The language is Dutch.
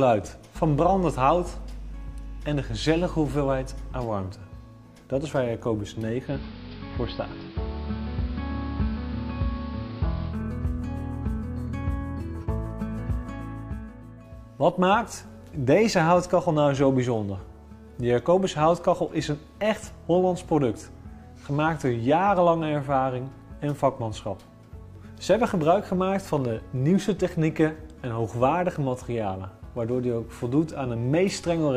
geluid van brandend hout en de gezellige hoeveelheid aan warmte. Dat is waar Jacobus 9 voor staat. Wat maakt deze houtkachel nou zo bijzonder? De Jacobus houtkachel is een echt Hollands product, gemaakt door jarenlange ervaring en vakmanschap. Ze hebben gebruik gemaakt van de nieuwste technieken en hoogwaardige materialen, waardoor die ook voldoet aan de meest strenge